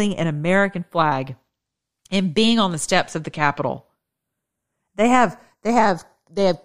an American flag and being on the steps of the Capitol. They have they have they have